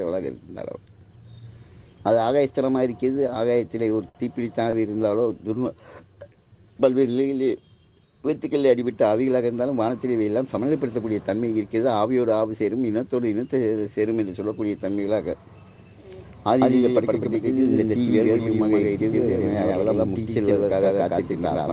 படைத்தவளாக இருந்தாள் அவள் அது ஆகாயஸ்தலமாக இருக்கிறது ஆகாயத்திலே ஒரு தீப்பிடித்தாக இருந்தாலோ துர்ம பல்வேறு நிலைகளிலே வித்துக்களில் அடிபட்ட ஆவிகளாக இருந்தாலும் வானத்திலே எல்லாம் சமநிலைப்படுத்தக்கூடிய தன்மை இருக்கிறது ஆவியோடு ஆவி சேரும் இனத்தோடு இனத்தை சேரும் என்று சொல்லக்கூடிய தன்மைகளாக ஆதிநிலையில் படைக்கப்பட்டிருக்கிறது இந்த தீ வேல் வடிவமாக இருக்கிறது எனவே அவர்களெல்லாம் முட்டி செல்வதற்காக காத்திருக்கின்ற ஆத்மாக்கள் என்று